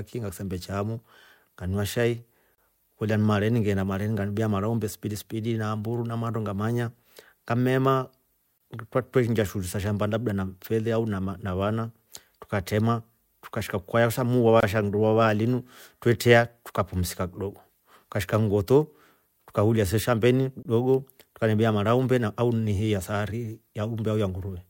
nkasambia chamu nganywa shai kolya ni mareni ngane vyaa mara aa umbe spidi spidi na amburu na mando ngamanya ngame maa ndo tweingia shughuli sa shambani labda na mfele au na vana tukatrema tukashika kwaya sa muu wavaa shandu wavaa linu twetiyaa tukapumsika kdoko. kukashika nngoto tukaulya se shambeni kidogo tukanevyaa mara aa umbe au ine heiyaa saari ya umbe au ya nguruwe.